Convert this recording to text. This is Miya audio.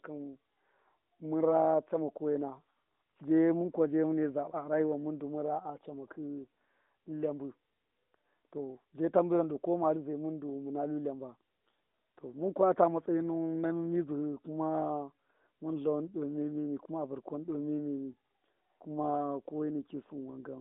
tsakṫn mṫn rachameki wena jemṫn kuwa je mune saba rayiwan mun du mṫnra a chamakṫ lyabu to je tambewan du ko madṫ zai mṫn du mṫna lu iyaba, to mṫn kuma ata matsayi nuwun na mṫn midzṫhi kuma mṫn itawan doo miya miyeni kuma ko waineki sinkwangan